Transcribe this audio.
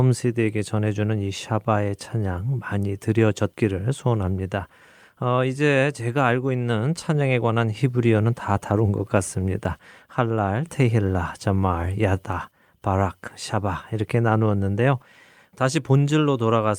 세대에게 전해주는 이 샤바의 찬양 많이 드려졌기를 소원합니다. 어, 이제 제가 알고 있는 찬양에 관한 히브리어는 다 다룬 것 같습니다. 할랄, 테힐라, 자말, 야다, 바락, 샤바 이렇게 나누었는데요. 다시 본질로 돌아가서